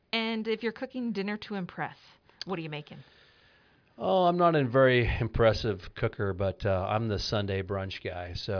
And if you're cooking dinner to impress, what are you making? Oh, I'm not a very impressive cooker, but uh, I'm the Sunday brunch guy. So